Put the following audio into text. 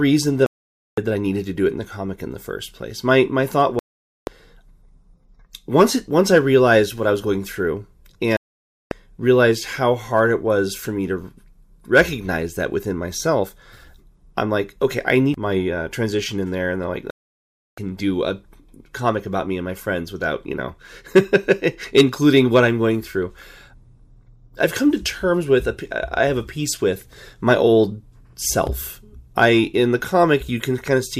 reason that that I needed to do it in the comic in the first place. My my thought once it, once I realized what I was going through and realized how hard it was for me to recognize that within myself, I'm like, okay, I need my uh, transition in there, and they're like, no, can do a comic about me and my friends without you know, including what I'm going through. I've come to terms with a, I have a peace with my old self. I in the comic you can kind of see